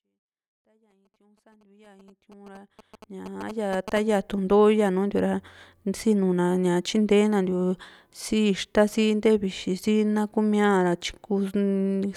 tyi ta ya in tiu´n santiu ya in tiu´n ra ñaa a ta yaa tundoó iya nùù ntiu ra sinu na tyinte nantiu si ixta si ntevixi si nakumiaa tyiku